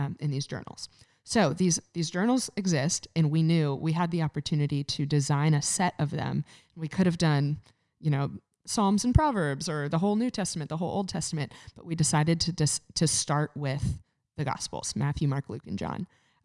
um, in these journals. So these these journals exist, and we knew we had the opportunity to design a set of them. We could have done, you know, Psalms and Proverbs or the whole New Testament, the whole Old Testament, but we decided to dis- to start with the Gospels: Matthew, Mark, Luke, and John.